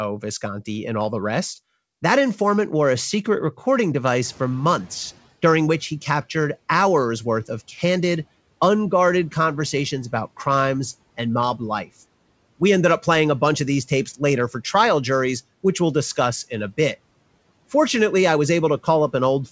Visconti, and all the rest, that informant wore a secret recording device for months, during which he captured hours worth of candid, unguarded conversations about crimes and mob life. We ended up playing a bunch of these tapes later for trial juries, which we'll discuss in a bit. Fortunately, I was able to call up an old